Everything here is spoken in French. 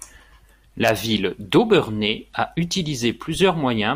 La ville d'Obernai a utilisé plusieurs moyens